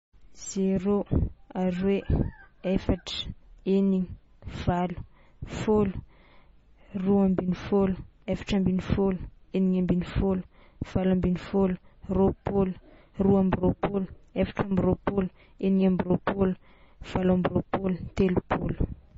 Zéro, aroe, efatra, enigny, valo, fôlo, roa ambinifôlo, efatra ambinifôlo, enigna ambinifôlo, valo ambinifôlo, roapôlo, roa amby roapôlo, efatra amby roapôlo, enigna amby roapôlo, valo amby roapôlo, telopôlo.